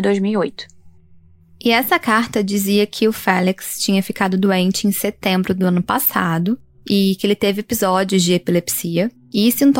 2008. E essa carta dizia que o Félix tinha ficado doente em setembro do ano passado e que ele teve episódios de epilepsia e sintomas